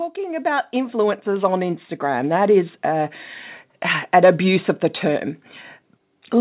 talking about influencers on Instagram, that is uh, an abuse of the term.